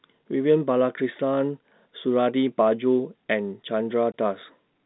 Vivian Balakrishnan Suradi Parjo and Chandra Das